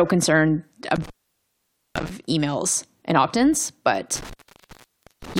concerned of emails and opt-ins. But